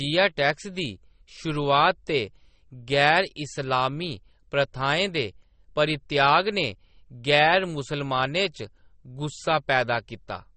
जजिया tax दी शुरुआत ते गैर इस्लामी प्रथाएं दे परित्याग ने गैर मुसलमानें च गुस्सा पैदा कीता।